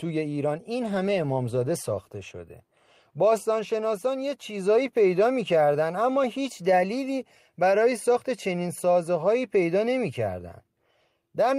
توی ایران این همه امامزاده ساخته شده باستانشناسان یه چیزایی پیدا میکردن اما هیچ دلیلی برای ساخت چنین سازه هایی پیدا نمیکردن در